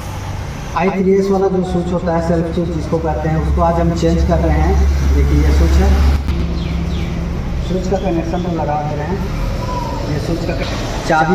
I three S वाला जो switch होता है सेल्फ स्विच जिसको कहते हैं उसको आज हम चेंज कर रहे हैं देखिए ये स्विच है स्विच का कनेक्शन तो लगा दे रहे हैं ये स्विच का